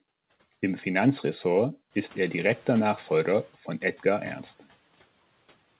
Im Finanzressort ist er direkter Nachfolger von Edgar Ernst.